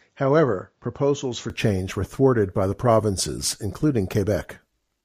However, proposals for change were thwarted by the provinces, including Quebec.